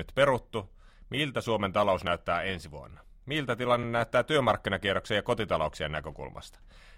nyt peruttu? Miltä Suomen talous näyttää ensi vuonna? Miltä tilanne näyttää työmarkkinakierroksen ja kotitalouksien näkökulmasta?